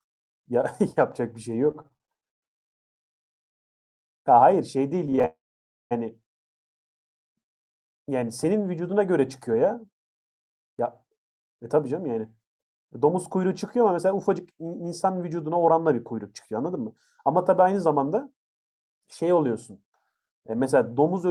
Ya yapacak bir şey yok. Ha, hayır şey değil yani. Yani senin vücuduna göre çıkıyor ya. Ya E tabii canım yani. Domuz kuyruğu çıkıyor ama mesela ufacık in- insan vücuduna oranla bir kuyruk çıkıyor anladın mı? Ama tabii aynı zamanda şey oluyorsun. E, mesela domuz